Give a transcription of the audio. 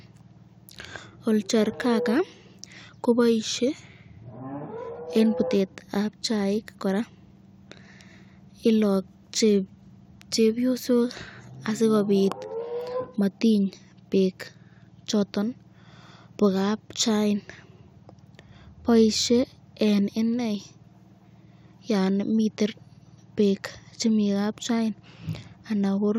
, oljarkaka ko Boise eng butetab chaik koraa ,ilache cheoyosok asikobit matiny bek choton bo kapchain ,baisye eng inei yan Chang bek kapchain anan ko